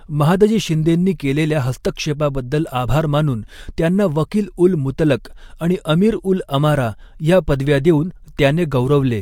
महादजी शिंदेंनी केलेल्या हस्तक्षेपाबद्दल आभार मानून त्यांना वकील उल मुतलक आणि अमीर उल अमारा ह्या पदव्या देऊन त्याने गौरवले.